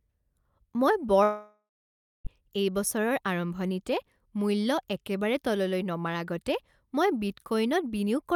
মই বৰ এই বছৰৰ আৰম্ভণিতে মূল্য একেবাৰে তললৈ নমাৰ আগতে মই বিটকোইনত বিনিয়োগ